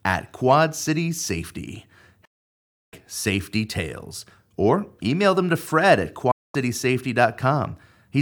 at Quad City Safety, safety tales, or email them to Fred at quadcitysafety.com. He's